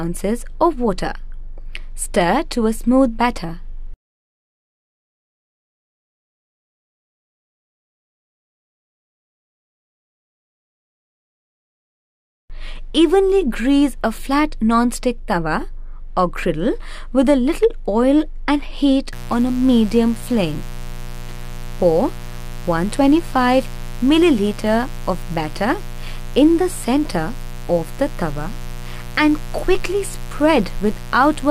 ounces of water. Stir to a smooth batter. Evenly grease a flat non-stick tawa or griddle with a little oil and heat on a medium flame. Pour 125 milliliter of batter in the center of the tawa and quickly spread with outward